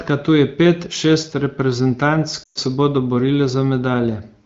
tu je pet, šest reprezentanc, se bodo borile za medalje.